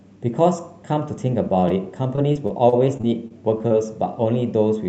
because come to think about it companies will always need workers but only those with